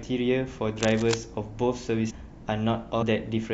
criteria for drivers of both services are not all that different